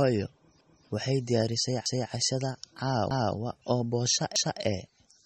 Hooyo Waxaay diyaarisey cashadha cawaa oo bosha ee.